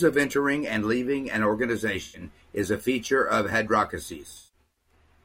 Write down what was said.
of entering and leaving an organization is a feature of adhocracies.